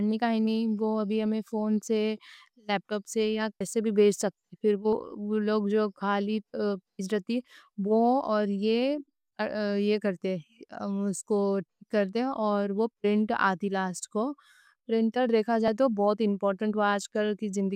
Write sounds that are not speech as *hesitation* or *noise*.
کا نی، وہ ابھی فون سے لیپ ٹاپ سے یا کیسے بھی بھیج سکتے۔ بعد میں اس میں جو خالی پیج رہتی وہ اور *hesitation* یہ ایسے کرتے، بعد میں پرنٹ آ جاتی ہماری میں۔ *hesitation* پرنٹر دیکھا جائے تو آج کل کی زندگی